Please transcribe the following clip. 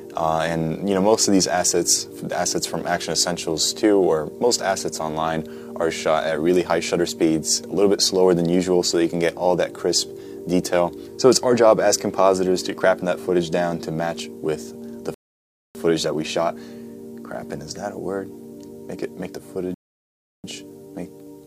uh, and you know most of these assets, assets from Action Essentials 2, or most assets online are shot at really high shutter speeds, a little bit slower than usual so that you can get all that crisp detail. So it's our job as compositors to crapping that footage down to match with the footage that we shot. Crapping, is that a word? Make it, make the footage, make,